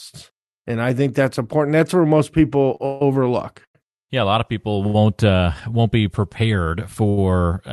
and i think that's important that's where most people overlook yeah, a lot of people won't uh, won't be prepared for